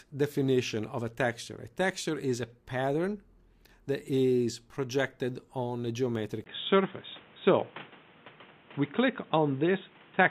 definition of a texture. A texture is a pattern that is projected on a geometric surface. So we click on this